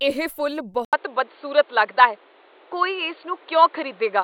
ਇਹ ਫੁੱਲ ਬਹੁਤ ਬਦਸੂਰਤ ਲੱਗਦਾ ਹੈ। ਕੋਈ ਇਸ ਨੂੰ ਕਿਉਂ ਖ਼ਰੀਦੇਗਾ?